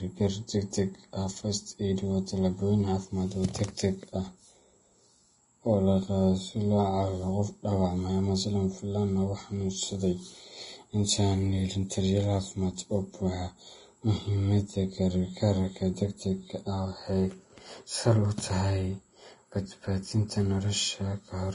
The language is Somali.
Gargaarka degdega ah first aid waa tallaabooyin caafimaad oo degdeg ah oo la qaado si loo caawiyo qof dhaawacmay ama si lama filaan ah u xanuunsaday, inta aan la helin daryeel caafimaad oo buuxa. Muhimadda gargaarka degdega ah waxay sal u tahay badbaadinta nolosha, ka